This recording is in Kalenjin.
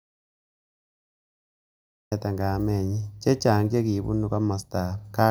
koneta kametnyy .chechang che kibunu komastab